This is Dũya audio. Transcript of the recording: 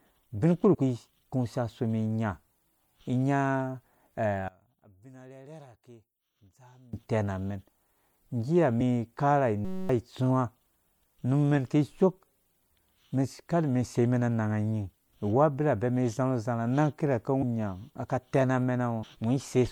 Ubin kpurkpi umum iki iku isaasu mum inya inya abina arhɛrhe rhake adzaa umum itɛm amɛn ngge ha umum ikara indzaa itsu wa nu umen kishook umɛn ker umɛn isei mɛn iki izarhu uzarha nanga kirakɛ ungo unya aka atɛn amenango ungo isesɔ